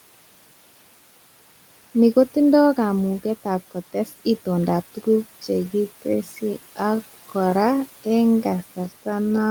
Ni kotindoi kamugetab kotes itondoab tuguk chekitesyi ak kora eng kasarta noto